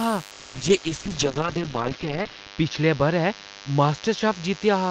हा जे इस जगह दे मालकै पिछले बʼरै मास्टरशेफ जित्तेआ हा!